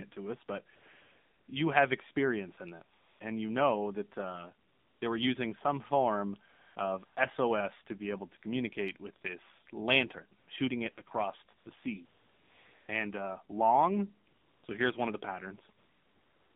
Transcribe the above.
it to us, but you have experience in this, and you know that uh, they were using some form of SOS to be able to communicate with this lantern, shooting it across the sea. And uh, long, so here's one of the patterns